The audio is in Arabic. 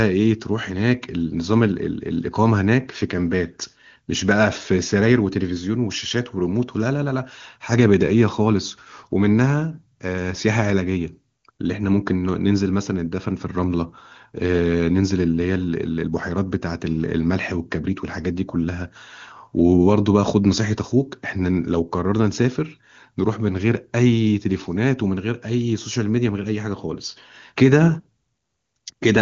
ايه تروح هناك النظام ال ال الاقامة هناك في كامبات مش بقى في سراير وتلفزيون وشاشات وريموت ولا لا لا لا حاجة بدائية خالص ومنها آه سياحة علاجية اللي احنا ممكن ن- ننزل مثلا الدفن في الرملة آه ننزل اللي هي ال- ال- البحيرات بتاعة ال- الملح والكبريت والحاجات دي كلها وبرضه بقى خد نصيحة اخوك احنا لو قررنا نسافر نروح من غير اي تليفونات ومن غير اي سوشيال ميديا من غير اي حاجة خالص كده كده